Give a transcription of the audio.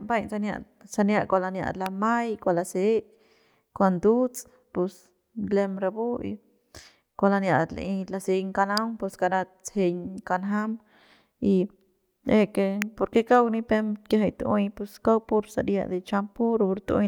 paiñ sania sania kua laniat lamay kua laseik kua nduts pus lem rapu y kua laniat la'ey laseing kanaung pus karat tsejeiñ kanjam y que porque kauk nipem kiajay tu'uey pus kauk es pur saria de champu rapu re tu'uey